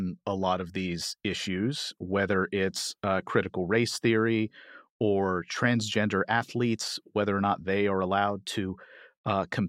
a lot of these issues, whether it's uh, critical race theory or transgender athletes, whether or not they are allowed to uh,